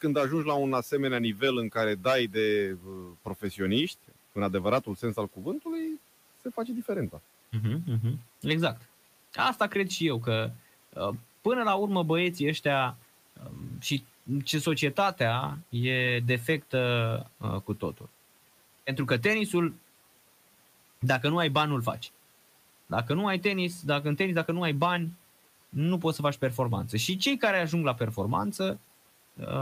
când ajungi la un asemenea nivel în care dai de uh, profesioniști, în adevăratul sens al cuvântului, se face diferența. Uh-huh, uh-huh. Exact. Asta cred și eu, că uh, până la urmă băieții ăștia Um, și ce societatea e defectă uh, cu totul. Pentru că tenisul, dacă nu ai bani, nu-l faci. Dacă nu ai tenis, dacă în tenis, dacă nu ai bani, nu poți să faci performanță. Și cei care ajung la performanță